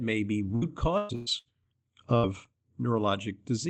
may be root causes of neurologic diseases,